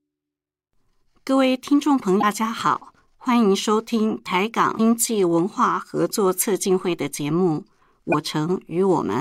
各位听众朋大家好，欢迎收听台港经济文化合作促进会的节目《我城与我们